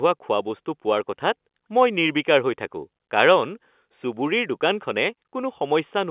হোৱা খোৱা বস্তু পোৱাৰ কথাত মই নিৰ্বিকাৰ হৈ থাকোঁ কাৰণ চুবুৰীৰ দোকানখনে কোনো সমস্যা